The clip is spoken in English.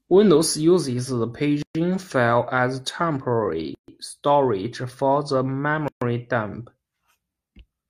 Windows uses the paging file as temporary storage for the memory dump.